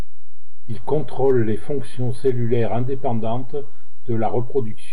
Il contrôle les fonctions cellulaires indépendantes de la reproduction,